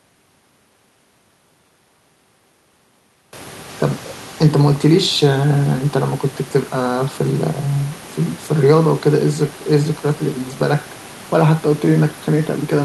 طب انت ما قلتليش آه... انت لما كنت بتبقى في ال... في, ال... في الرياضه وكده ايه الذك... ايه الذكريات اللي بالنسبه لك ولا حتى قلت لي انك اتخانقت قبل كده